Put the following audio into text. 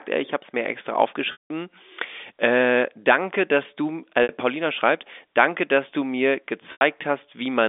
er, ich habe es mir extra aufgeschrieben, äh, danke, dass du, äh, Paulina schreibt, danke, dass du mir gezeigt hast, wie man